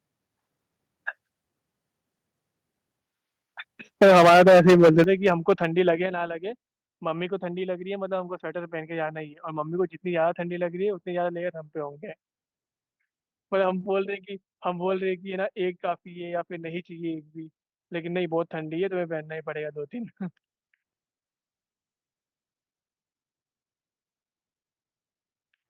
पर हमारा तो ऐसे ही बोलते थे कि हमको ठंडी लगे ना लगे मम्मी को ठंडी लग रही है मतलब हमको स्वेटर पहन के जाना ही है और मम्मी को जितनी ज्यादा ठंडी लग रही है उतने ज्यादा लेयर हम पे होंगे मतलब हम बोल रहे हैं कि हम बोल रहे हैं कि ये ना एक काफी है या फिर नहीं चाहिए एक भी लेकिन नहीं बहुत ठंडी है तुम्हें पहनना ही पड़ेगा दो तीन